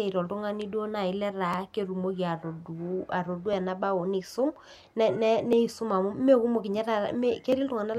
too oltung'ani metaa duo kidim atodua enaa bao nisum amu meekumok ninye taata ketii iltung'ana